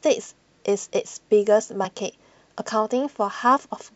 states is its biggest market accounting for half of